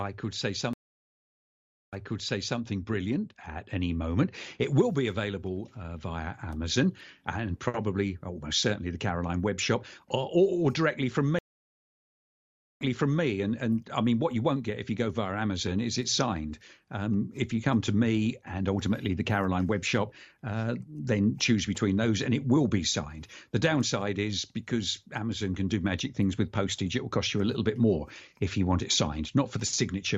I could say something brilliant at any moment. It will be available uh, via Amazon and probably almost oh, certainly the Caroline web shop or, or, or directly from me. And and I mean, what you won't get if you go via Amazon is it signed. Um, if you come to me and ultimately the Caroline web shop, uh, then choose between those and it will be signed. The downside is because Amazon can do magic things with postage, it will cost you a little bit more if you want it signed, not for the signature,